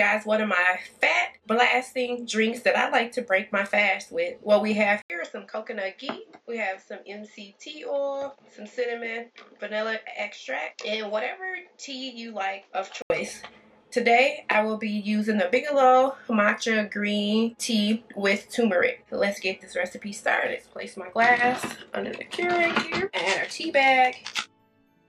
guys one of my fat blasting drinks that I like to break my fast with. What we have here is some coconut ghee. We have some MCT oil, some cinnamon, vanilla extract, and whatever tea you like of choice choice. Today, I will be using the Bigelow matcha green tea with turmeric. So let's get this recipe started. Let's place my glass under the Keurig here and our tea bag.